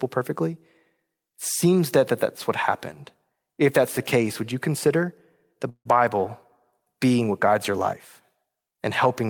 perfectly? Seems that, that that's what happened. If that's the case, would you consider the Bible being what guides your life and helping